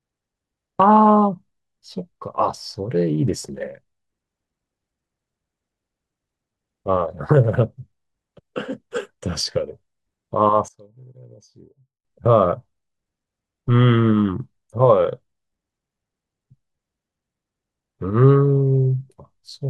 ああ、そっか。あ、それいいですね。はい。確かに。ああ、それ羨ましいわ。はい。うーん。はい。うーん。あ、そう